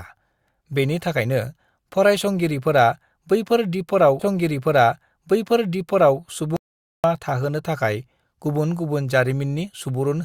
बेनि थाखायनो फरायसंगिरिफोरा बैफोर दिपफोराव सुबुं थाहोनो थाखाय गुबुन गुबुन जारिमिननि सुबुरुन